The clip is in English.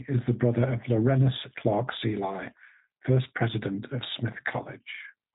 is the brother of Laurenus Clark Seelye, first president of Smith College.